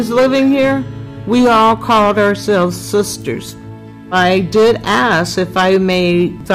living here, we all called ourselves sisters. I did ask if I may